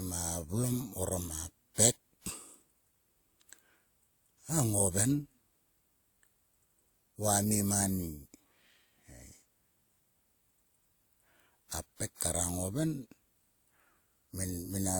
a vlom orom a pek. a ngoven va a mi mani ei. A pek kar a ngoven mina